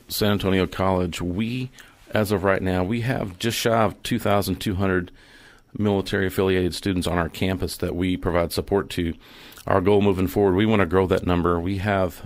at San Antonio College, we, as of right now, we have just shy of 2,200 military affiliated students on our campus that we provide support to. Our goal moving forward, we want to grow that number. We have